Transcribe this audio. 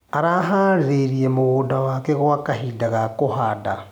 Araharĩirie mũgũnda wake gwa kahinda ga kũhanda.